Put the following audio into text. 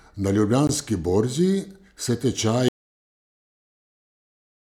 Na Ljubljanski borzi se tečaji